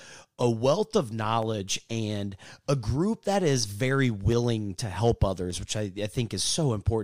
a wealth of knowledge and a group that is very willing to help others, which I, I think is so important